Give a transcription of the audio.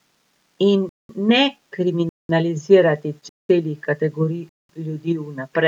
In ne kriminalizirati celih kategorij ljudi vnaprej.